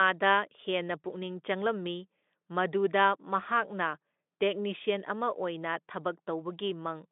ꯍꯦꯟꯅ ꯄꯨꯛꯅꯤꯡ ꯆꯪꯂꯝꯃꯤ, ꯃꯗꯨꯗ ꯃꯍꯥꯛꯅ ꯇꯦꯛꯅꯤꯁꯤꯌꯟ ꯑꯃ ꯑꯣꯏꯅ ꯊꯕꯛ ꯇꯧꯕꯒꯤ ꯃꯪ